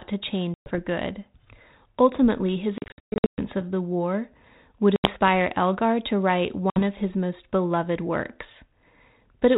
to change good. Ultimately, his experience of the war would inspire Elgar to write one of his most beloved works. But it